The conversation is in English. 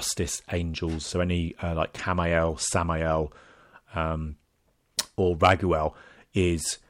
justice angels, so any uh, like Camael, Samael, um, or Raguel, is